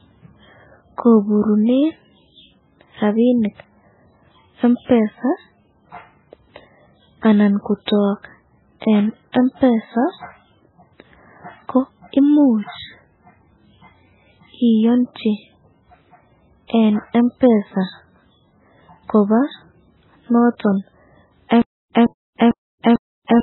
koburunen rapinik Mpesa anan kotok eng Mpesa ko imuch iyanchi eng Mpesa koba noton